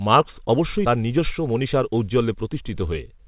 Marx অবশ্যই তাঁর নিজস্ব মনীষার ঔজ্জ্বল্যে প্রতিষ্ঠিত হয়ে